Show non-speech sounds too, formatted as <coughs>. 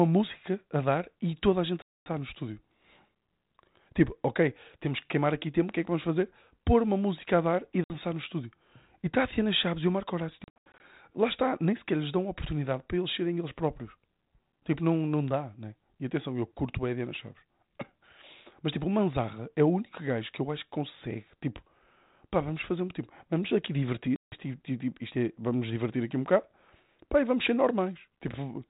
música a dar e toda a gente dançar no estúdio. Tipo, ok, temos que queimar aqui tempo, o que é que vamos fazer? Pôr uma música a dar e dançar no estúdio. E está a Diana Chaves e o Marco Horácio, tipo, lá está, nem sequer lhes dão oportunidade para eles serem eles próprios. Tipo, não, não dá, né? E atenção, eu curto bem a Diana Chaves. <coughs> Mas tipo, o Manzarra é o único gajo que eu acho que consegue, tipo, pá, vamos fazer um tipo, vamos aqui divertir, isto, isto, isto é, vamos divertir aqui um bocado, pá, e vamos ser normais. Tipo,